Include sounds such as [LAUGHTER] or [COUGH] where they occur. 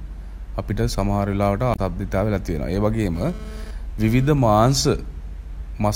[HESITATION] අපිට සමහර වෙලාවට ආසාත්මිකතාවයල් ඇති වෙනවා. ඒ වගේම [HESITATION] විවිධ මාංශ [HESITATION] මස්